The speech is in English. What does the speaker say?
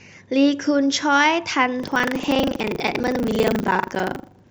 Llee Khoon Choy Tan Thuan Heng and Edmund William Barker